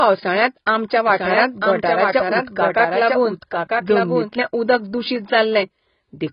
पावसाळ्यांत आमच्या वाठारांत गटाराच्या उदकाकाक लागून जमनींतले उदक दूशीत जाल्लें